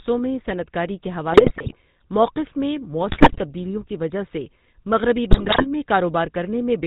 برسوں میں صنعت کاری کے حوالے سے مؤقف میں موثر تبدیلیوں کی وجہ سے مغربی بنگال میں کاروبار کرنے میں